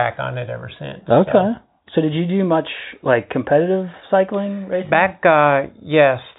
back on it ever since. Okay. So. So did you do much like competitive cycling racing? Back, uh, yes,